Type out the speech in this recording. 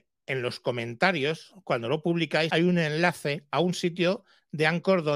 en los comentarios, cuando lo publicáis, hay un enlace a un sitio de Anchor